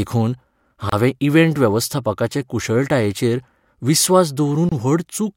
देखून हांवें इव्हेंट वेवस्थापकाचे कुशळटायेचेर विस्वास दवरून व्हड चूक